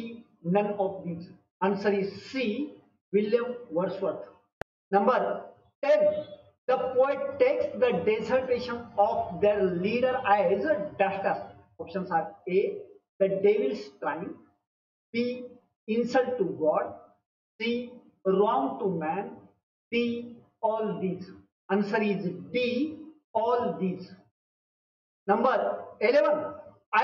D. None of these. Answer is C. William Wordsworth. Number 10. The poet takes the desertion of their leader as Dastas. Options are A. The devil's crime, B. Insult to God, C wrong to man? B. All these. Answer is B. All these. Number 11.